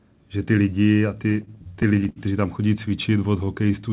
že ty lidi a ty, ty lidi, kteří tam chodí cvičit, od hokejistů,